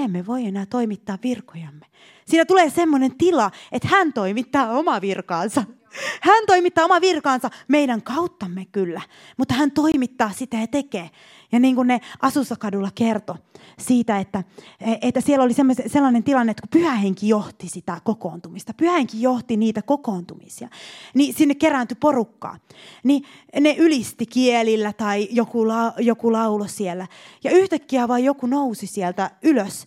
emme voi enää toimittaa virkojamme. Siinä tulee semmoinen tila, että hän toimittaa oma virkaansa. Hän toimittaa oma virkaansa meidän kauttamme kyllä, mutta hän toimittaa sitä ja tekee. Ja niin kuin ne Asussakadulla kertoi siitä, että, että siellä oli sellainen tilanne, että kun pyhähenki johti sitä kokoontumista, pyhähenki johti niitä kokoontumisia, niin sinne kerääntyi porukkaa. Niin ne ylisti kielillä tai joku, la, joku laulo siellä. Ja yhtäkkiä vaan joku nousi sieltä ylös